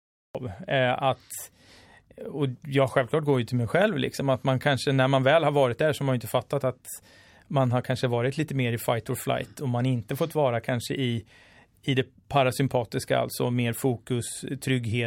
utav eh, att och jag självklart går ju till mig själv, liksom, att man kanske när man väl har varit där så har man ju inte fattat att man har kanske varit lite mer i fight or flight och man inte fått vara kanske i, i det parasympatiska, alltså mer fokus, trygghet